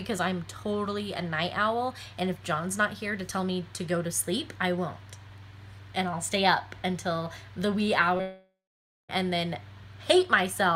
because I'm totally a night owl. And if Jon's not here to tell me to go to sleep, I won't. And I'll stay up until the wee hours and then hate myself